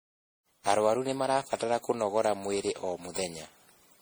arwaru nimarabatara kũnogora mwĩrĩ o mũthenya